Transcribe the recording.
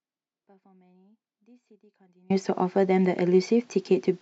continues to offer them the elusive ticket